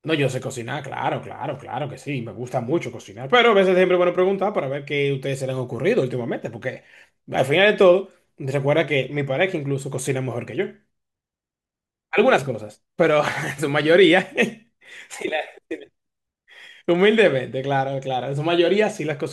No, yo sé cocinar, claro, claro, claro que sí, me gusta mucho cocinar, pero a veces siempre es bueno preguntar para ver qué ustedes se les han ocurrido últimamente, porque al final de todo, recuerda que mi pareja incluso cocina mejor que yo, algunas cosas, pero en su mayoría, sí la- humildemente, claro, claro, en su mayoría sí las cocina